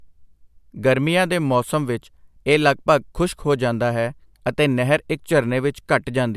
ਗਰਮੀਆਂ ਦੇ ਮੌਸਮ ਵਿੱਚ ਇਹ ਲਗਭਗ ਖੁਸ਼ਕ ਹੋ ਜਾਂਦਾ ਹੈ, ਅਤੇ ਨਹਿਰ ਇੱਕ ਝਰਨੇ ਵਿੱਚ ਘਟ ਜਾਂਦੀ